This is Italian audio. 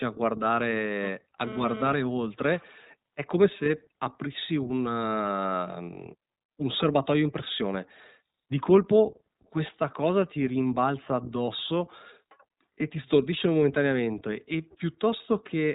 a guardare, a guardare oltre, è come se aprissi una, um, un serbatoio in pressione. Di colpo questa cosa ti rimbalza addosso e ti stordisce momentaneamente e piuttosto che